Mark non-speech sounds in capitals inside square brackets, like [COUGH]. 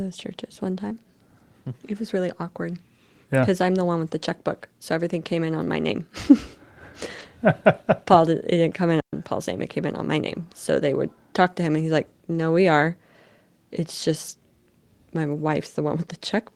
those churches one time. Hmm. it was really awkward. Yeah. Because I'm the one with the checkbook, so everything came in on my name. [LAUGHS] Paul did, it didn't come in on Paul's name; it came in on my name. So they would talk to him, and he's like, "No, we are. It's just my wife's the one with the checkbook."